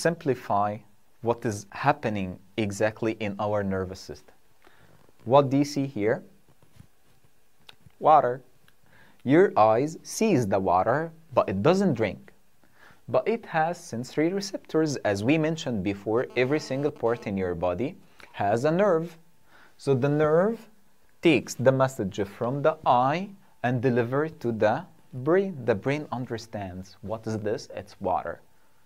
simplify what is happening exactly in our nervous system. What do you see here? Water. Your eyes sees the water, but it doesn't drink. But it has sensory receptors, as we mentioned before, every single part in your body has a nerve. So the nerve takes the message from the eye and delivers it to the brain. The brain understands what is this? It's water